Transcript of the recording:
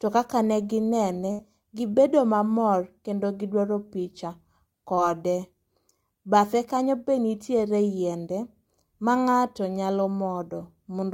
to kaka ne ginene gibedo mamor kendo gidwaro picha kode. Bathe kanyo be nitiere yiende ma ng'ato nyalo modo mondo